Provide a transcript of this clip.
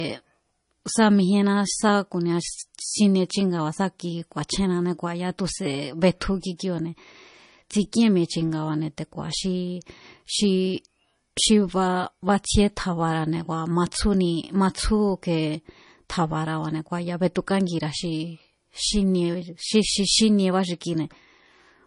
sá mijíénna sá ku̱nia sínie chínga̱ba̱ sá ki ku̱a̱chjénané kua̱ ya̱a tu̱se̱ betju kikioo̱ne̱. tsik'íén mi̱e̱ chi̱nga̱ba̱ne̱ te̱ku̱a̱ xi xi, xi ba batsjíé tja̱ba̱ra̱ne̱ kua̱ matsjúni, matsjú kee tja̱ba̱ra̱ba̱ne̱ kua̱ ya̱ betukángira̱ xi xínie xi xínieḇa xi kine̱,